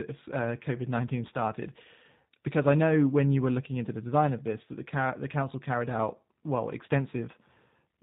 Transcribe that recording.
this uh, COVID nineteen started, because I know when you were looking into the design of this that the the council carried out well extensive